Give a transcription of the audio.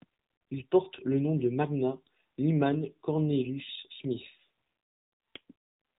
Il porte le nom du magnat Lyman Cornelius Smith.